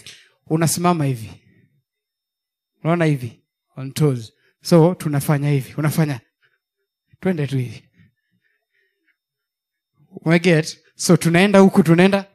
unasimama hivi. Unaona hivi on toes. So tunafanya hivi. Unafanya twende tu hivi. get So tunaenda huku tunaenda